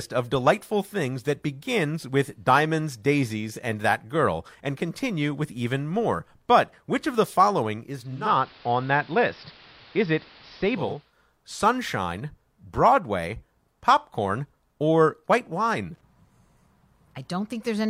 of delightful things that begins with diamonds, daisies, and that girl, and continue with even more. But which of the following is not on that list? Is it Sable, Sunshine, Broadway, Popcorn, or White Wine? I don't think there's any